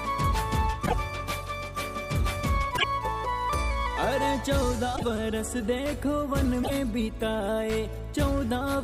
चौदह बरस देखो वन में बिताए चौदह